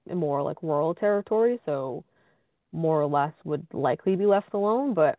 in more like rural territory, so. more or less would likely be left alone. But